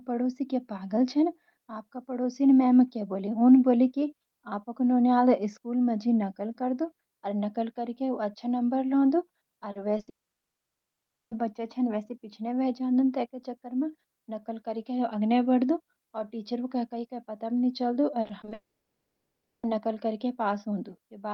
पड़ोसी क्या पागल छ न। आपका पड़ोसी न मैं म क्या बोली उन बोली की आपकू नोनयाल स्कूल माजी नकल करदू और नकल करी के यू स्कूल म अच्छा नंबर लौंदु और बच्चा छन वैसी पिछने वाई जां दन नकल का चक्कर म आग्नेय बढ़ दु और टीचर के पता भी नहि चल दु। हमेशा म नकल करी के पास हों दु या